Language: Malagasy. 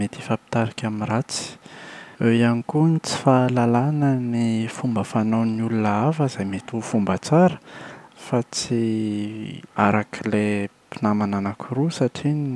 mety hifampitarika amin’ny ratsy. Eo ihany koa ny tsy fahalalana ny fomba fanaon’ny olona hafa izay mety ho fomba tsara, fa tsy arak’ilay mpinamana anakiroa satria